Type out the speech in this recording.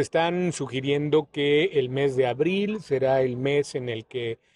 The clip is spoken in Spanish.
están sugiriendo que el mes de abril será el mes en el que